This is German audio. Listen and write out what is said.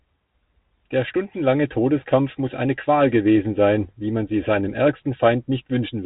Der stundenlange Todeskampf muss eine Qual gewesen sein, wie man sie seinem ärgsten Feind nicht wünschen